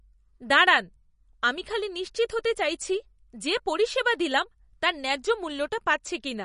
দাঁড়ান, আমি খালি নিশ্চিত হতে চাইছি যে পরিষেবা দিলাম তার ন্যায্য মূল্যটা পাচ্ছি কিনা।